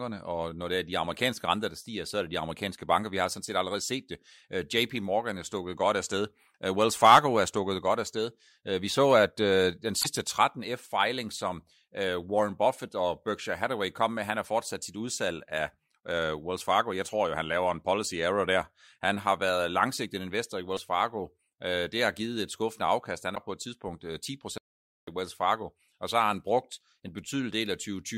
bankerne, og når det er de amerikanske renter, der stiger, så er det de amerikanske banker. Vi har sådan set allerede set det. Øh, JP Morgan er stukket godt afsted. Øh, Wells Fargo er stukket godt afsted. Øh, vi så, at øh, den sidste 13F-filing, som øh, Warren Buffett og Berkshire Hathaway kom med, han har fortsat sit udsalg af øh, Wells Fargo. Jeg tror jo, han laver en policy error der. Han har været langsigtet investor i Wells Fargo Øh, det har givet et skuffende afkast. Han var på et tidspunkt 10% øh, i Wells Fargo, og så har han brugt en betydelig del af 2020